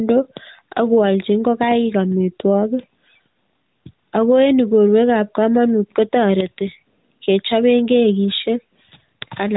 ak koolyii ingokaik amitwogiik. Ako en igorwekab komonut kotoretii kechobeen kegisiek anan